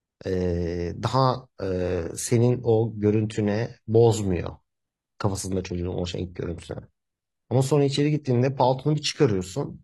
e, daha e, senin o görüntüne bozmuyor. Kafasında çocuğun oluşan ilk görüntüsü. Ama sonra içeri gittiğinde paltonu bir çıkarıyorsun.